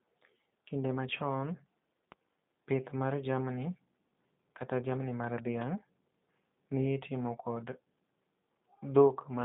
Kinde machon, pith mar jamni kata jamni mar dhiang' ni itimo kod dhok